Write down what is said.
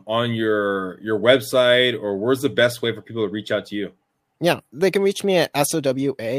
on your your website or where's the best way for people to reach out to you? Yeah, they can reach me at